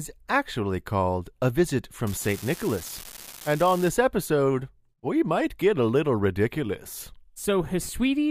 is actually called A Visit from St. Nicholas, and on this episode, we might get a little ridiculous. So, sweeties